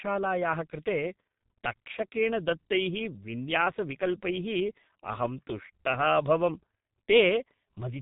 पाकशालायाः कृते तक्षकेण दत्तैः विन्यासविकल्पैः अहं तुष्टः अभवम् ते